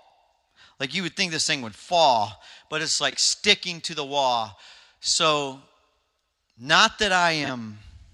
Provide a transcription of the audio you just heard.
Like you would think this thing would fall, but it's like sticking to the wall. So, not that I am